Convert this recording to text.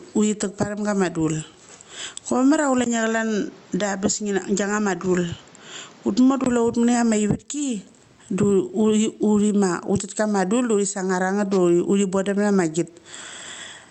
uthi tek parthom gama dul. Ka kuai mamar ia kule nge kalan da bes ngina gianga ma dul. Ut mor do kule ut mini ama ivatki do uthi ma uthet kama dul do uthi sanaranet do uthi bodum bana agit.